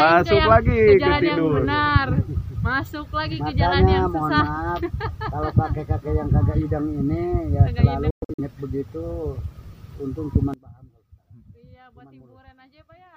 masuk lagi ke tidur masuk lagi ke jalan yang susah maaf, kalau kakek-kakek yang kagak idang ini ya kagak selalu inget begitu untung cuman Baham kalau sekarang iya buat hiburan aja pak ya